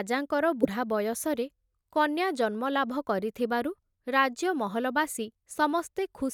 ରାଜାଙ୍କର ବୁଢ଼ା ବୟସରେ, କନ୍ୟା ଜନ୍ମ ଲାଭ କରିଥିବାରୁ, ରାଜ୍ୟମହଲବାସୀ, ସମସ୍ତେ